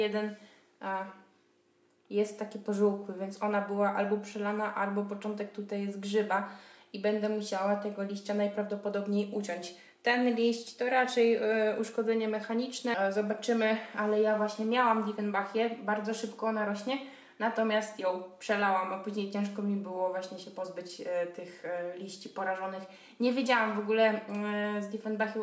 jeden a, jest taki pożółkły, więc ona była albo przelana, albo początek tutaj jest grzyba i będę musiała tego liścia najprawdopodobniej uciąć. Ten liść to raczej y, uszkodzenie mechaniczne, e, zobaczymy, ale ja właśnie miałam Diefenbachie, bardzo szybko ona rośnie, natomiast ją przelałam, a później ciężko mi było właśnie się pozbyć e, tych e, liści porażonych. Nie wiedziałam w ogóle, e, z Diefenbachią